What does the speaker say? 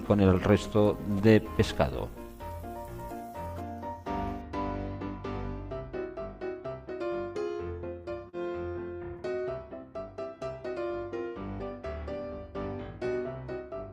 con el resto de pescado.